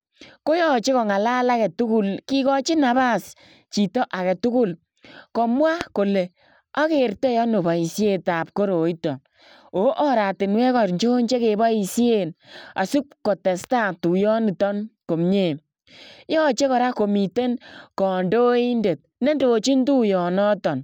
koyachei kongalal age tugul komwa kole agertoi ano boisiet ab koroitaan ako oratinweek achoon che kebaisheen asiin kotestai tuyaan nitoon komyei yachei kora komiteen kandoindet ne indojiin tuyaan notoon